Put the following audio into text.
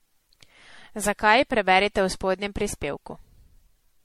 Zakaj, preberite v spodnjem prispevku.